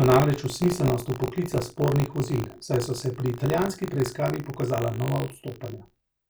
namreč v smiselnost vpoklica spornih vozil, saj so se pri italijanski preiskavi pokazala nova odstopanja.